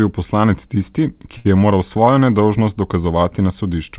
bil poslanec tisti, ki je moral svojo nedolžnost dokazovati na sodišču.